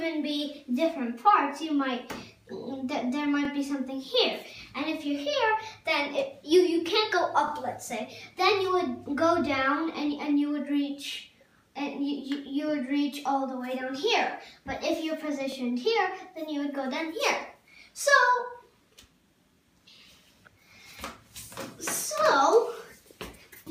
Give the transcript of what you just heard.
even be different parts. You might th there might be something here. And if you're here, then it, you, you can't go up, let's say. Then you would go down and, and you would reach and you, you, you would reach all the way down here. But if you're positioned here, then you would go down here. So, so